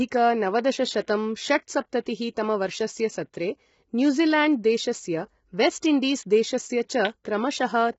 नवदशशतं षट्सप्ततिः तमवर्षस्य सत्रे, न्यूज़िलेण्ड् देशस्य वेस्ट् इण्डीस् देशस्य च क्रमशः